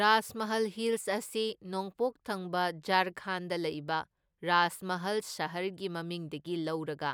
Rajmahal hills ꯑꯁꯤ ꯅꯣꯡꯄꯣꯛ ꯊꯪꯕ ꯓꯥꯔꯈꯟꯗꯗ ꯂꯩꯕ ꯔꯥꯖꯃꯍꯜ ꯁꯍꯔꯒꯤ ꯃꯃꯤꯡꯗꯒꯤ ꯂꯧꯔꯒ